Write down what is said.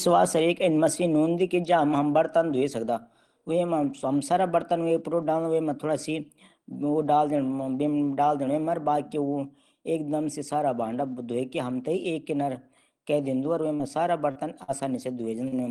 सिक्कों किनरों पर धारियाँ हूंदा यांकू मुख्य कारण या चू की सिक्को नकली या बदलों से बचाण